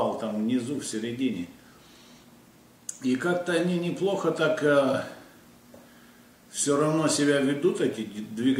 там внизу, в середине. И как-то они неплохо так э, все равно себя ведут, эти двигателя,